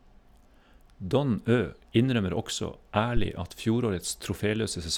Don Ø innrømmer også ærlig at fjorårets troféløse